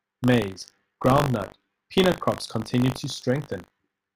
maize, groundnut, peanut crops continued to strengthen.